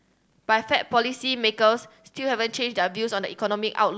but Fed policymakers still haven't changed their views on the economic outlook